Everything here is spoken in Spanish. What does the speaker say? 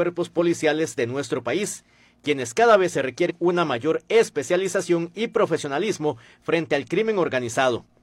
cuerpos policiales de nuestro país, quienes cada vez se requieren una mayor especialización y profesionalismo frente al crimen organizado